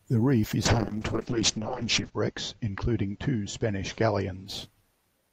The reef is home to at least nine shipwrecks, including two Spanish Galleons.